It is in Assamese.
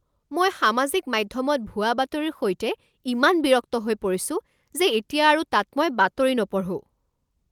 মই সামাজিক মাধ্যমত ভুৱা বাতৰিৰ সৈতে ইমান বিৰক্ত হৈ পৰিছো যে এতিয়া আৰু তাত মই বাতৰি নপঢ়ো।